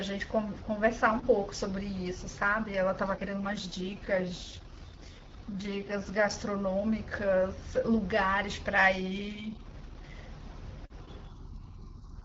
gente con- conversar um pouco sobre isso, sabe? Ela tava querendo umas dicas, dicas gastronômicas, lugares pra ir.